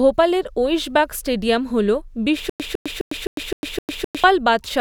ভোপালের Aishbagh stadium হল বিশ্ব ভোপাল বাদশাহের